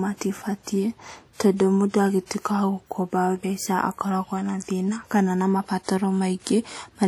matibatiĩ, tondũ mũndũ agĩtuika wa gũkomba mbeca akoragwo na thĩna, kana na mabataro maingĩ, marĩa